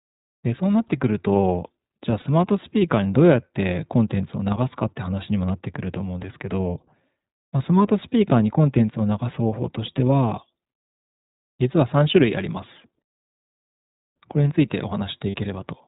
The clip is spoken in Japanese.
で、そうなってくると、じゃあスマートスピーカーにどうやってコンテンツを流すかって話にもなってくると思うんですけど、まスマートスピーカーにコンテンツを流す方法としては、実は3種類あります。これについてお話していければと